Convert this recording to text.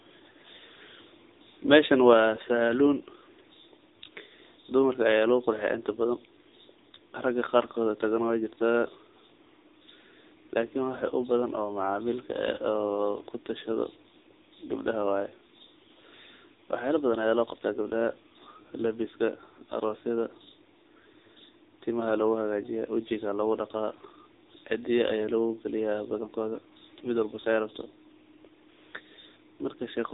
Meshan waa saloon dumarka aya lugu qurxiya inta badhaan raga qaar koodha tagana wayjirta lakini waxa ubadhan oo macamil ka eh oo kutashadho qabdhaha waay. wax yaala badhan aya looqabtaa qabdhaha; labiska, arosayadha, timaha loo haqajiya, wajiqa aya lodaqa, cidiyaha aya loqaliya badhankodha midwalba saay rabto. Marka